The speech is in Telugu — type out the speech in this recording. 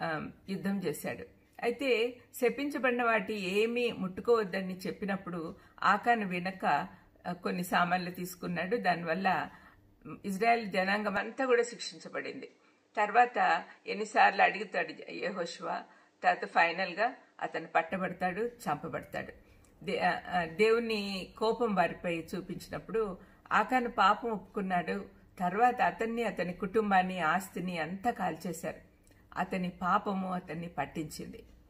యుద్ధం చేశాడు అయితే శపించబడిన వాటి ఏమీ ముట్టుకోవద్దని చెప్పినప్పుడు ఆకాను వినక కొన్ని సామాన్లు తీసుకున్నాడు దానివల్ల ఇజ్రాయెల్ జనాంగం అంతా కూడా శిక్షించబడింది తర్వాత ఎన్నిసార్లు అడుగుతాడు యహోశివ తర్వాత ఫైనల్గా అతను పట్టబడతాడు చంపబడతాడు దే దేవుని కోపం వారిపై చూపించినప్పుడు ఆకాను పాపం ఒప్పుకున్నాడు తర్వాత అతన్ని అతని కుటుంబాన్ని ఆస్తిని అంతా కాల్చేశారు అతని పాపము అతన్ని పట్టించింది